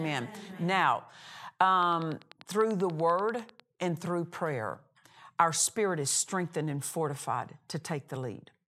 Amen. Now, um, through the word and through prayer, our spirit is strengthened and fortified to take the lead.